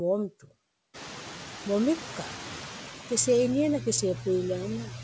mo mnto mo kepka kese inie na kese poileng ma,